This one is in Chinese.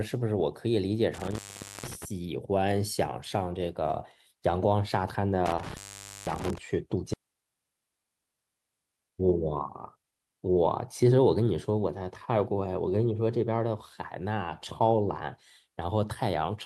是不是我可以理解喜欢想上这个阳光沙滩的去度假哇，我其实我跟你说，我在泰国哎，我跟你说这边儿的海纳超蓝，然后太阳